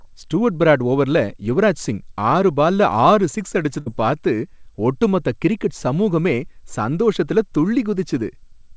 Stuart Broad ஓவர்ல யுவராஜ் சிங் ஆறு பால்ல ஆறு சிக்ஸ் அடிச்சத பார்த்து ஒட்டுமொத்த கிரிக்கெட் சமூகமே சந்தோஷத்துல துள்ளி குதிச்சது.